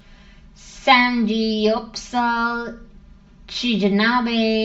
Samgeyopsal Chigenabe